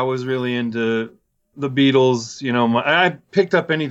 was really into the Beatles. You know, my, I picked up anything